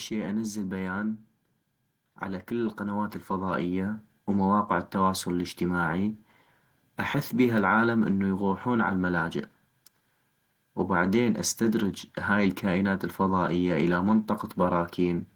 شي انزل بيان على كل القنوات الفضائية ومواقع التواصل الاجتماعي احث بيها العالم انو يغوحون عالملاجئ ، بعدين استدرج هاي الكائنات الفضائية الى منطقة براكين